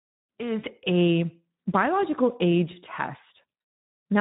is a biological age test. Now,